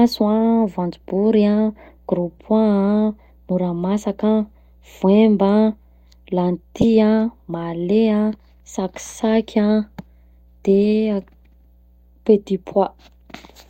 an, voanjobory a, gros pois a, moramasaka a, voemba, lentille a, mahale a, sakisaky a de petit pois.